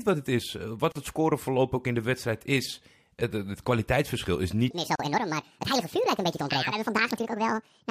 wat het is. Eh, wat het scoreverloop ook in de wedstrijd is. Het, het, kwaliteitsverschil is niet meer zo enorm, maar het heilige vuur lijkt een beetje te nou ontbreken. Ja, we hebben vandaag natuurlijk ook wel